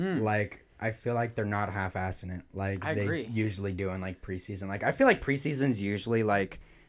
Mm. Like I feel like they're not half-assing it like I they agree. usually do in like preseason. Like I feel like preseason's usually like